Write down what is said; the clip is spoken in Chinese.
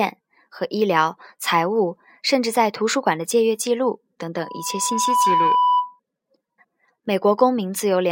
件和医疗、财务，甚至在图书馆的借阅记录等等一切信息记录。美国公民自由联